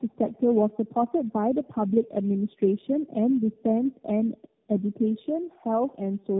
the sector was supported by the public administration and defence and education health and